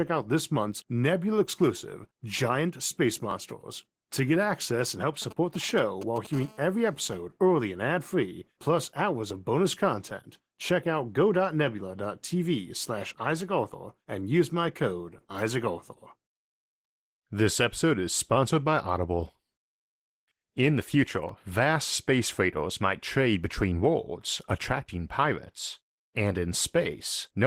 out this month's Nebula exclusive Giant Space Monsters. To get access and help support the show while hearing every episode early and ad free, plus hours of bonus content, check out go.nebula.tv slash Isaac Arthur and use my code Isaac Arthur. This episode is sponsored by Audible. In the future, vast space freighters might trade between worlds, attracting pirates and in space. No